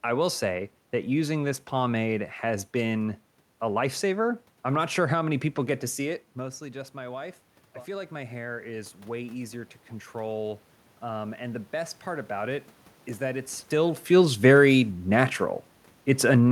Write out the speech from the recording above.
I will say that using this pomade has been a lifesaver. I'm not sure how many people get to see it, mostly just my wife. I feel like my hair is way easier to control. Um, and the best part about it is that it still feels very natural. It's a